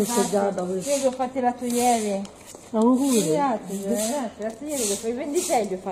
festeggiata questa. Io che ho fatto lato ieri. Auguri. Grazie, grazie. Lato ieri poi ho i vendiselli ho